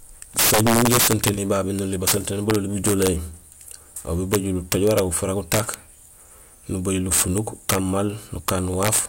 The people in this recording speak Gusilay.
Sooj miin ja ésonténiir babé noli basonténéér bololi bujoleey, aw bébajul utooj wara gufira gutaak, nubajul ufunuk ukaan maal nukaan faaf